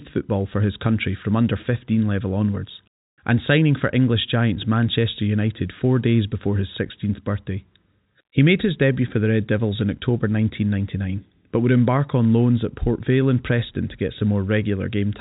football for his country from under 15 level onwards, and signing for English giants Manchester United four days before his 16th birthday. He made his debut for the Red Devils in October 1999, but would embark on loans at Port Vale and Preston to get some more regular game